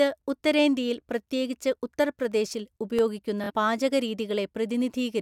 ഉത്തരേന്ത്യയിൽ, പ്രത്യേകിച്ച് ഉത്തർപ്രദേശിൽ ഉപയോഗിക്കുന്ന പാചകരീതികളെ പ്രതിനിധീകരിക്കുന്നു.